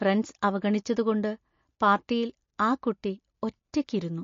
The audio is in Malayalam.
ഫ്രണ്ട്സ് അവഗണിച്ചതു കൊണ്ട് പാർട്ടിയിൽ ആ കുട്ടി ഒറ്റയ്ക്ക് ഇരുന്നു.